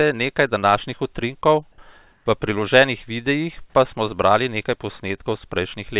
nekaj današnjih utrinkov, v priloženih videih pa smo zbrali nekaj posnetkov s prejšnjih